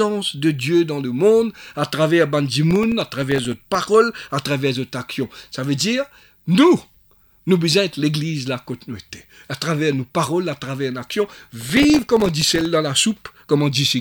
de Dieu dans le monde à travers Bandimoun, à travers notre parole, à travers notre action. Ça veut dire, nous, nous besoin être l'Église, la continuité. À travers nos paroles, à travers nos actions, vivre, comme on dit, celle dans la soupe, comme on dit,